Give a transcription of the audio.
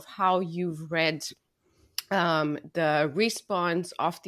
how you've read um, the response of the